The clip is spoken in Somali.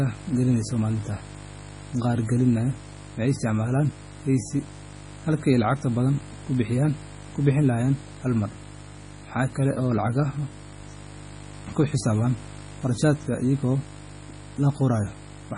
gareynayaan maalintii. Qaar kalena waxay isticmaalaan kaydsi, halkii ay lacag badan ku bixin lahaayeen hal mar. Waxaa kale oo laga yaabaa in lagu xisaabtamo kharashaadka iyadoo la qorayo wax